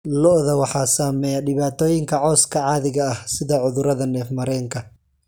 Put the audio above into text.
Lo'da waxaa saameeya dhibaatooyinka cawska caadiga ah, sida cudurrada neef-mareenka.